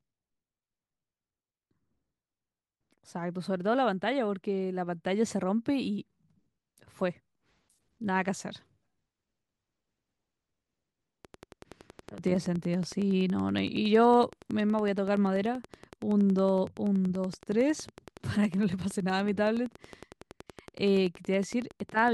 Exacto, sobre todo la pantalla porque la pantalla se rompe y fue, nada que hacer. No tiene sentido, sí, no, no. Y yo misma voy a tocar madera. Un, dos, un, dos, tres, para que no le pase nada a mi tablet. Eh, que te iba a decir, estaba